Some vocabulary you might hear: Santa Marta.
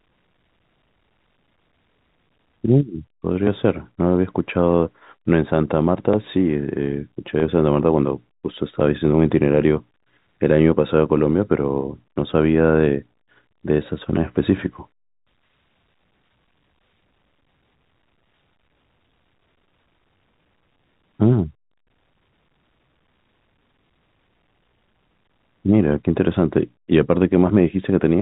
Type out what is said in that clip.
Mm, podría ser, no lo había escuchado. Bueno, en Santa Marta, sí, eh, escuché de Santa Marta cuando justo estaba haciendo un itinerario el año pasado a Colombia, pero no sabía de, de esa zona en específico. Ah, mira, qué interesante. Y aparte, ¿qué más me dijiste que tenía?